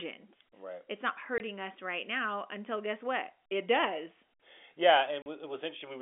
urgent. Right. It's not hurting us right now until guess what? It does. Yeah, and it was interesting. We were